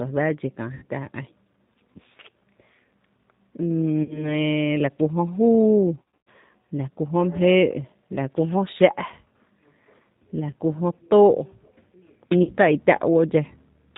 fá dsa dxí kää tⱥ jé án, mm nɇɇ la kú jö juu, la kú jö mý jöö’, la kú jö xⱥ’ la kú jö tóó’ i ni tá’ i tⱥ’ uó dxⱥⱥ.